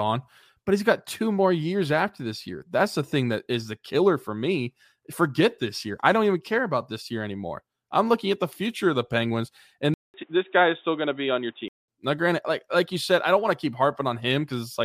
gone. But he's got two more years after this year. That's the thing that is the killer for me. Forget this year. I don't even care about this year anymore. I'm looking at the future of the Penguins, and this this guy is still going to be on your team. Now, granted, like like you said, I don't want to keep harping on him because it's